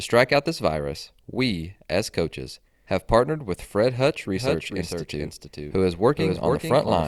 strike out this virus, we, as coaches, have partnered with Fred Hutch Research Institute, who is working on the front lines